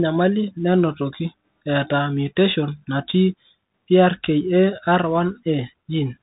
nyamali nenotoki eeta mutation natii PRKAR1A gene.